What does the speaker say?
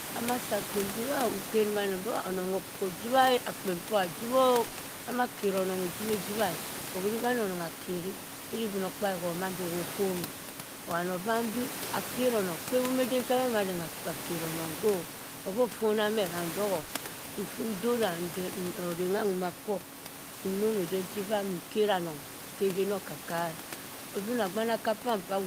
amah asi akpen piwa nkerima onung koh ujibah akpen poh asiwo amakero onung ejiweh ejiwa uheri beh ana keri obinokpabi hoh man do hoh ohughe obano obanbi akero onung obano obanbi akero onung kpewem eden cha mah arengha akero oneng kwo afoh ofunameh akero oneng kwo afoh ofunameh handot ndora arengha wuma koh nun eden cha min kero oneng aka even ogbanaka kwam